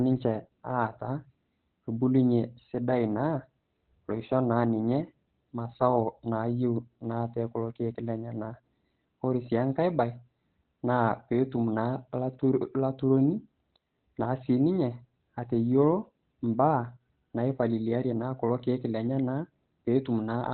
ninche aata embulunye sidai naisho naa ninye mazao, naa to kulo keek lenyena. Ore sii enkai baye, naa petum naa olaturoni naa sii ninye atayilou imbaa naipaliliarie naa kulo keek llenyena, peetum naa